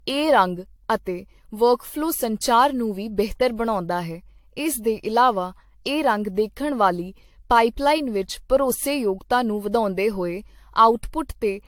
ਇਹ ਰੰਗ ਅਤੇ ਵਰਕਫਲੋ ਸੰਚਾਰ ਨੂੰ ਵੀ ਬਿਹਤਰ ਬਣਾਉਂਦਾ ਹੈ ਇਸ ਦੇ ਇਲਾਵਾ, ਇਹ ਰੰਗ ਦੇਖਣ ਵਾਲੀ ਪਾਈਪਲਾਈਨ ਵਿੱਚ ਭਰੋਸੇਯੋਗਤਾ ਨੂੰ ਵਧਾਉਂਦੇ ਹੋਏ ਆਉਟਪੁੱਟ ਦੇ